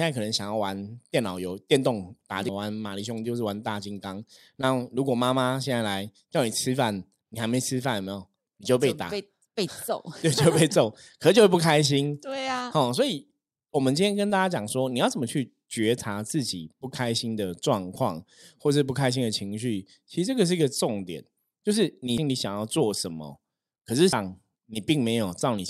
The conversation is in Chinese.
在可能想要玩电脑游、电动打电玩马里兄就是玩大金刚。那如果妈妈现在来叫你吃饭，你还没吃饭有没有？你就被打。被揍，对，就被揍，可是就会不开心。对呀，哦，所以我们今天跟大家讲说，你要怎么去觉察自己不开心的状况，或是不开心的情绪。其实这个是一个重点，就是你心里想要做什么，可是上你并没有照你